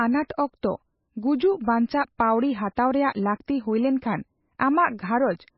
ᱟᱱᱟᱴ ᱚᱠᱛᱚ ᱜᱩᱡᱩᱜᱽᱼᱵᱟᱸᱧᱪᱟᱜ ᱯᱟᱹᱣᱲᱤ ᱦᱟᱛᱟᱣ ᱨᱮᱭᱟᱜ ᱞᱟᱹᱠᱛᱤ ᱦᱩᱭ ᱞᱮᱱᱠᱷᱟᱱ ᱟᱢᱟᱜ ᱜᱷᱟᱸᱨᱚᱡᱽ